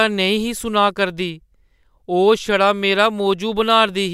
नेईं ही सुनाऽ करदी, ओह् छड़ा मेरा मौजू बनाऽ'रदी